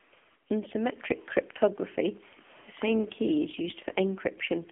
In symmetric cryptography the same key is used for encryption